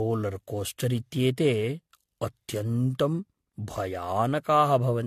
Roller coaster इत्येते अत्यन्तं भयानकाः भवन्ति।